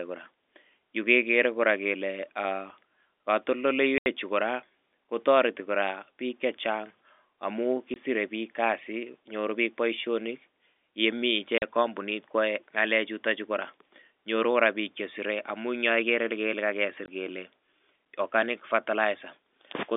koraa ,yu kekere koraa kele aa kotondoleiwechu, koraa kotoreti koraa bik chechang amun kisiree bik kasit nyoru bik boisionik yemi ichek kompunit kwoe ngalechuto koraa ,nyoru koraa bik chesiree amu yoo ikere ile kakesir kele organic fertiliser kotoreti